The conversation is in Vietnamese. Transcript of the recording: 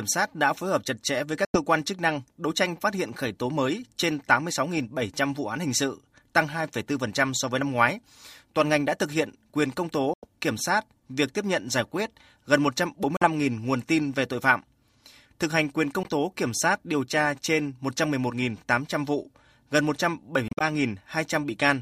sát đã phối hợp chặt chẽ với các cơ quan chức năng đấu tranh phát hiện khởi tố mới trên 86.700 vụ án hình sự, tăng 2,4% so với năm ngoái. Toàn ngành đã thực hiện quyền công tố, kiểm sát, việc tiếp nhận giải quyết gần 145.000 nguồn tin về tội phạm. Thực hành quyền công tố kiểm sát điều tra trên 111.800 vụ, gần 173.200 bị can,